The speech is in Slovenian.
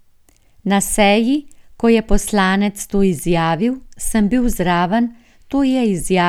Na seji, ko je poslanec to izjavil, sem bil zraven, to je izjavil